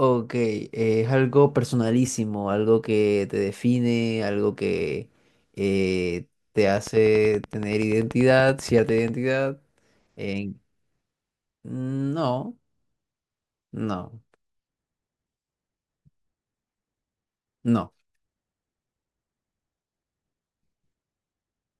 Ok, eh, es algo personalísimo, algo que te define, algo que eh, te hace tener identidad, cierta identidad. en- no, no, no,